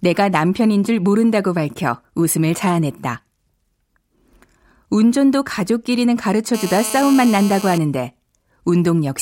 내가 남편인 줄 모른다고 밝혀 웃음을 자아냈다. 운전도 가족끼리는 가르쳐 주다 싸움만 난다고 하는데 운동